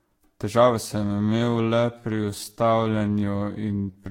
Težave sem imel le pri ustavljanju in